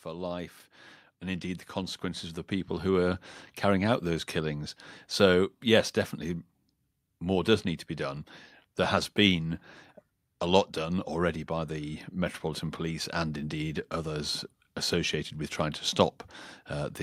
for life and indeed the consequences of the people who are carrying out those killings. So, yes, definitely more does need to be done. There has been a lot done already by the Metropolitan Police and indeed others associated with trying to stop uh,